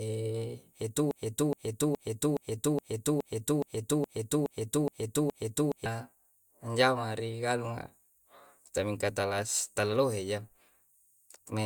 etua'. punna anjama a ri galunga, mingka talas tala loheja.